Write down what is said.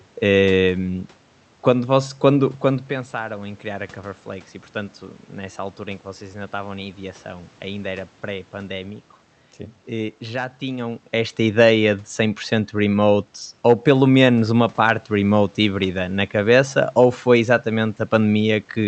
Eh, quando, vos, quando, quando pensaram em criar a Coverflex e, portanto, nessa altura em que vocês ainda estavam na aviação, ainda era pré-pandémico, eh, já tinham esta ideia de 100% remote, ou pelo menos uma parte remote híbrida na cabeça, ou foi exatamente a pandemia que